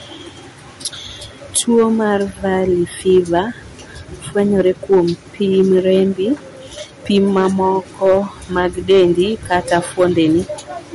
Tuo mar Valey fiva fwenyre kuom pim rembi, pi mamoko mag dendi, kata fuondeni.